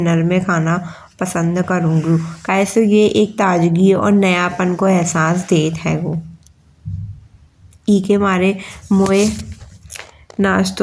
डिनर में खाना पसंद करुंगो। काय से ये एक ताजगी और नयापन को अहसास देत हेगो। एके मारे मोए नाश्ते